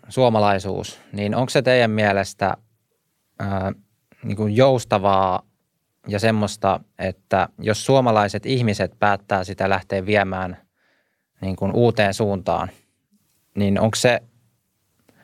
suomalaisuus, niin onko se teidän mielestä ää, niin kuin joustavaa ja semmoista, että jos suomalaiset ihmiset päättää sitä lähteä viemään niin kuin uuteen suuntaan, niin onko se